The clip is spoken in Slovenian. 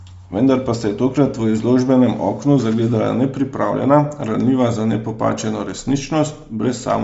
Vendar pa se je tokrat v izložbenem oknu zagledala nepripravljena, ranljiva za nepopačeno resničnost, brez